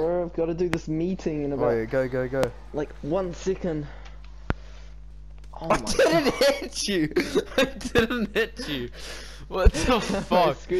bro. I've got to do this meeting in about. Oh, yeah, go, go, go. Like one second. Oh I didn't God. hit you! I didn't hit you! What the fuck? Screen,